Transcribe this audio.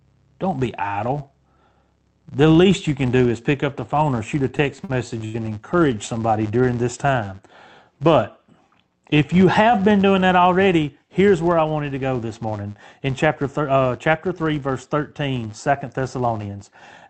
Don't be idle. The least you can do is pick up the phone or shoot a text message and encourage somebody during this time. But if you have been doing that already, here's where I wanted to go this morning in chapter th- uh, chapter 3 verse 13, 2 Thessalonians. As